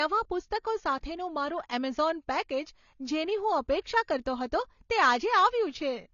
નવા પુસ્તકો સાથેનું મારું એમેઝોન પેકેજ, જેની હું અપેક્ષા કરતો હતો, તે આજે આવ્યું છે.